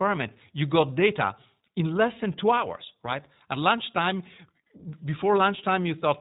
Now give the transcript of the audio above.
experiment, you got data in less than two hours, right? At lunchtime, before lunchtime, you thought,